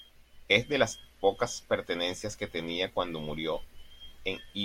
Es de las pocas pertenencias que tenía cuando murió en